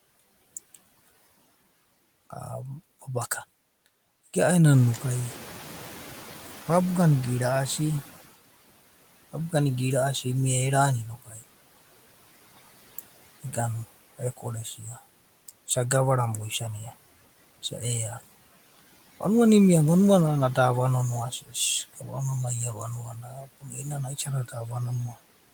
babakana. Igana a’ananai noku ai, vabuga nai igana ina’asi. vabuga igana ira’oisi imia erani inoku ai iganu. eko’ore esia, isagana gavara na voisania. Vanua nai imia a’anana vanua na anana da ava nonoa. asia. gavaka ounanai amai i’a vanua. vanua na i’inana da ava nonoa va.